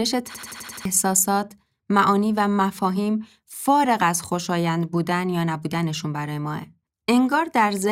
احساسات معانی و مفاهیم فارغ از خوشایند بودن یا نبودنشون برای ماه. انگار در